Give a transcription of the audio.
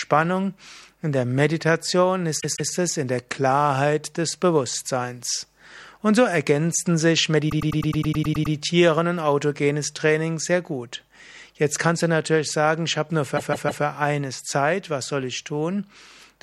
Entspannung. In der Meditation ist es in der Klarheit des Bewusstseins. Und so ergänzen sich Meditieren und autogenes Training sehr gut. Jetzt kannst du natürlich sagen, ich habe nur für eines Zeit, was soll ich tun?